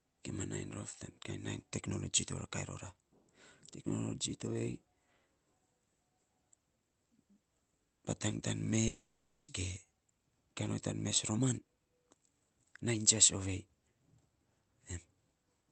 gima nainy rof tan kain nainy teknoloji ka rora. Teknoloji tovei patang tan mes ge kaiiny non tan mes roman nai jias ovei em.